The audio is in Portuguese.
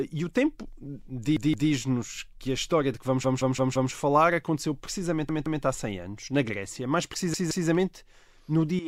uh, e o tempo diz-nos que a história de que vamos falar aconteceu precisamente há 100 anos, na Grécia, mais precisamente no dia 15 de fevereiro de